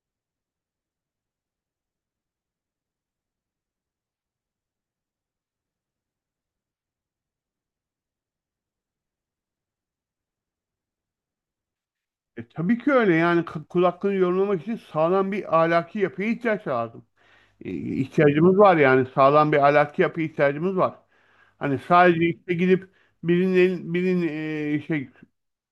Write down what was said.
E, tabii ki öyle yani k- kul hakkını yorumlamak için sağlam bir ahlaki yapıya ihtiyaç lazım. E, ihtiyacımız var yani sağlam bir ahlaki yapıya ihtiyacımız var. Hani sadece işte gidip birinin birinin e, şey